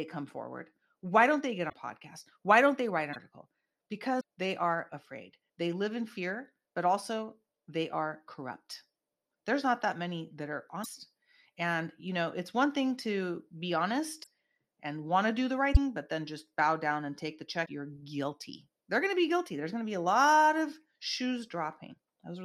come forward? Why don't they get podcast? Why don't they write an article? Because they are afraid. They live in fear, but also they are corrupt. There's not that many that are honest. And, you know, it's one thing to be honest and want to do the right thing, but then just bow down and take the check. You're guilty. They're going to be guilty. There's going to be a lot of shoes dropping. Those were